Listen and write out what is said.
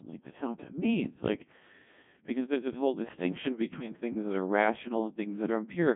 I'm like, that's not what that means. Like, because there's this whole distinction between things that are rational and things that are empirical,